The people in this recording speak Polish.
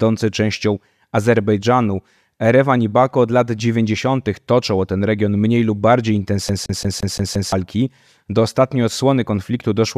będący częścią Azerbejdżanu. Erewan i Baku od lat 90. toczą o ten region mniej lub bardziej intensywne walki. Do ostatniej odsłony konfliktu doszło